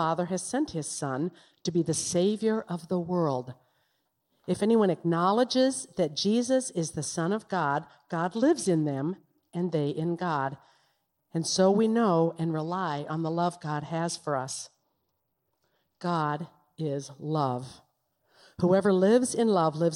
Father has sent his Son to be the Savior of the world. If anyone acknowledges that Jesus is the Son of God, God lives in them and they in God. And so we know and rely on the love God has for us. God is love. Whoever lives in love lives